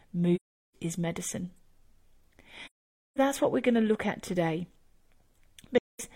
movement is medicine. that's what we're going to look at today. Because